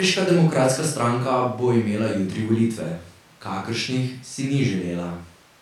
demokratska stranka bo imela jutri volitve, kakršnih si ni želela.